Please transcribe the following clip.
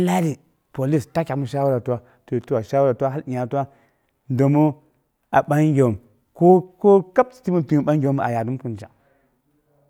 ɗanladi police ta tak'um shawara tuwa tuwa domu a bogyom ko ko kab kigu